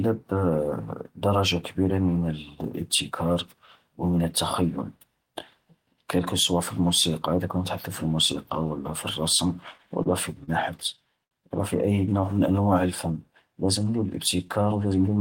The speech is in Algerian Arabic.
درجة كبيرة من الابتكار ومن التخيل كالكوسوا في الموسيقى، إذا كنت حتى في الموسيقى، ولا في الرسم، ولا في النحت، ولا في أي نوع من أنواع الفن لازملو الابتكار ولازملو